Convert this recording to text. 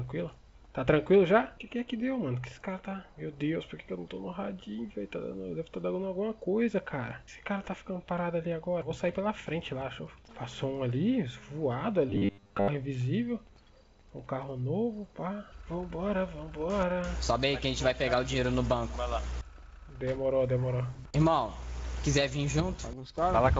tranquilo? Tá tranquilo já? O que, que é que deu, mano? Que esse cara tá. Meu Deus, por que, que eu não tô no radinho, velho? Tá dando... Deve estar tá dando alguma coisa, cara. Esse cara tá ficando parado ali agora, vou sair pela frente lá, acho. Passou um ali, voado ali, carro invisível. O um carro novo, pá. Vambora, vambora. Sobe aí que a gente vai pegar o dinheiro no banco. Vai lá. Demorou, demorou. Irmão, quiser vir junto? Vai lá que